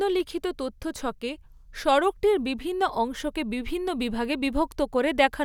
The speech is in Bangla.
নিম্নলিখিত তথ্যছকে সড়কটির বিভিন্ন অংশকে বিভিন্ন বিভাগে বিভক্ত করে দেখানো